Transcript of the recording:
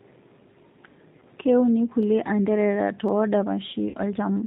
Keuni kulie antereraa toodapashii olchamba